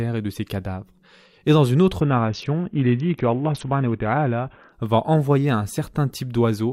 et de ses cadavres. Et dans une autre narration, il est dit que Allah subhanahu wa ta'ala va envoyer un certain type d'oiseau